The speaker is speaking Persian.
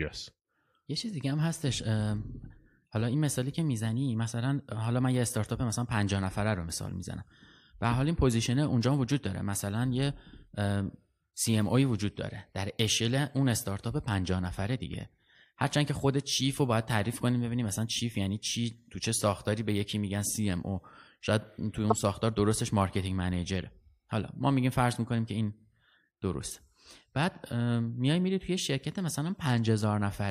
است یه چیز دیگه هم هستش حالا این مثالی که میزنی مثلا حالا من یه استارتاپ مثلا 50 نفره رو مثال میزنم به حال این پوزیشن اونجا وجود داره مثلا یه CMO وجود داره در اشل اون استارتاپ 50 نفره دیگه هرچند که خود چیف رو باید تعریف کنیم ببینیم مثلا چیف یعنی چی تو چه ساختاری به یکی میگن CMO شاید توی اون ساختار درستش مارکتینگ منیجر حالا ما میگیم فرض میکنیم که این درست بعد میای میری توی شرکت مثلا 5000 نفره